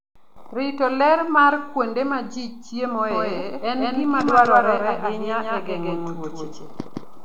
Rito ler mar kuonde ma ji chiemoe en gima dwarore ahinya e geng'o tuoche.